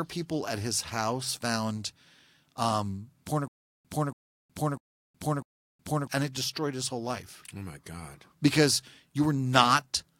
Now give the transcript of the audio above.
people at his house found um, pornographic and it destroyed his whole life. Oh my god! Because you were not